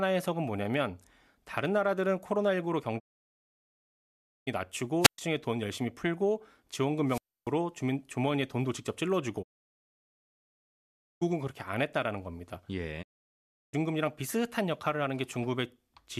하나의 해석은 뭐냐면 다른 나라들은 코로나19로 경제가 낮추고 시중에 돈 열심히 풀고 지원금 명목으로 주민 주머니에 돈도 직접 찔러주고 중국은 그렇게 안 했다라는 겁니다. 예. 기준금리랑 비슷한 역할을 하는 게 중국의